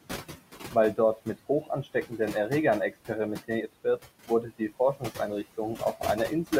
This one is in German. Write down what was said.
Weil dort mit hochansteckenden Erregern experimentiert wird, wurde die Forschungseinrichtung auf einer Insel